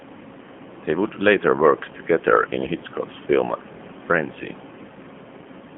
They would later work together in Hitchcock's film "Frenzy".